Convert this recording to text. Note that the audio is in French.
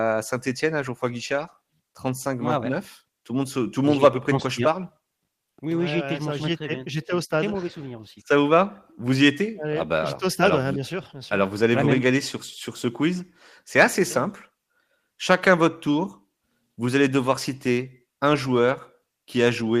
Saint-Etienne, à Geoffroy Guichard, 35-29. Tout le monde, tout le monde voit à peu près de quoi je hein. parle. Oui, oui, ah bah, j'étais au stade. Ça vous va Vous y étiez J'étais au stade, bien, sûr, Alors, vous allez vous régaler sur, sur ce quiz. C'est assez simple. Chacun votre tour. Vous allez devoir citer un joueur qui a